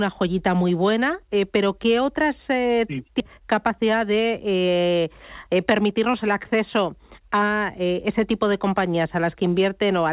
joyita muy buena, eh, pero ¿qué otras eh, capacidad de permitirnos el acceso a ese tipo de compañías a las que invierten o a